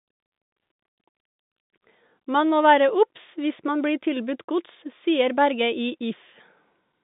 Man må være obs hvis man blir tilbudt gods, sier Berge i If.